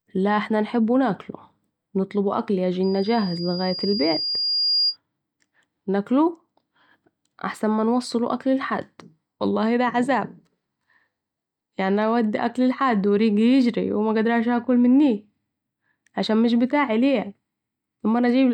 لا احنا نحبو ناكلو نطلبو اكل يجينا جاهز لغاية البيت ناكلوه, احسن منوصلو اكل لحد والله ده عذاب, يعني نوصلو اكل لحد و ريقي يجري و مقدرش اكل منه عشان مش بتاعي ليه, طب م انا اجيب